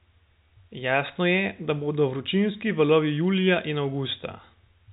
Jasno je, da bodo vročinski valovi julija in avgusta.